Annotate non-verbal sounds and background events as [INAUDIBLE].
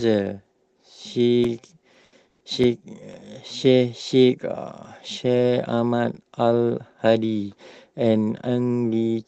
Fraser Syed [NOISE] Sheikh Syed Ahmad Al Hadi and Ng Li